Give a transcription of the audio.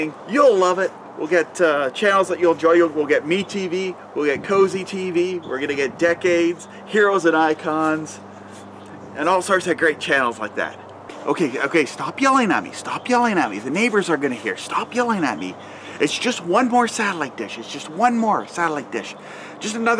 You'll love it. We'll get uh, channels that you'll enjoy. We'll get Me TV. We'll get Cozi TV. We're going to get Decades, Heroes and Icons, and all sorts of great channels like that. Okay, okay, stop yelling at me. Stop yelling at me. The neighbors are going to hear. Stop yelling at me. It's just one more satellite dish. It's just one more satellite dish. Just another